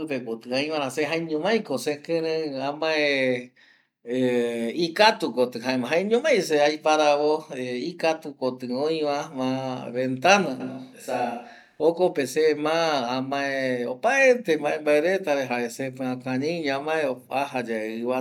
kotɨ ai vaera, se jaiñomai ko sekɨreɨ amae ikatu kotɨ, jaema jaiñomai se aiparavo ikatu kotɨ oi va ventana, esa jokope se ma amae opaete mbae mbae reta re; jare sepɨa kañɨ i ño amae aja yave ɨvate